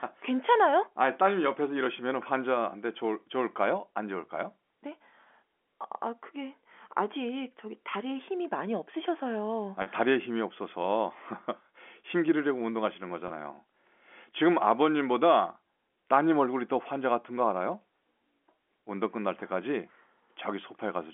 괜찮아요? 아니 따님 옆에서 이러시면 환자한테 좋, 좋을까요? 안 좋을까요? 네? 아, 아 그게 아직 저기 다리에 힘이 많이 없으셔서요. 아니, 다리에 힘이 없어서 힘기르려고 운동하시는 거잖아요. 지금 아버님보다 따님 얼굴이 더 환자 같은 거 알아요? 운동 끝날 때까지 저기 소파에 가서